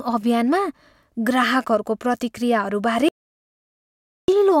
अभियानमा ग्राहकहरूको प्रतिक्रियाहरूबारे असजिलो